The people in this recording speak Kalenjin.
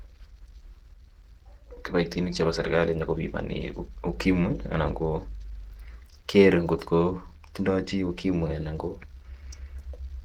kiboitinik ab serkali konyokobimoni ukimwi anan koo geer kot kotindo chi ukimwi anan koo